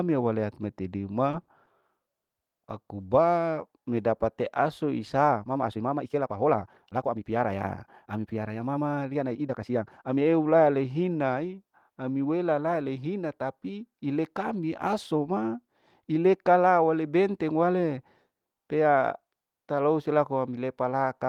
ame walea metedima aku baa medapate asu isaa mama asui mama ikei lapa hola laku ami piara ya, ami piara ya mama riya nai ida kasiang amieu lalehinai ami wela ialehina, tapi ilekami aso ma ileka leu lebenteng wale pea kalau selaku ami lepa laaka